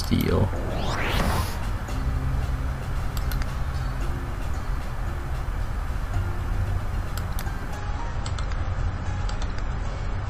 steal.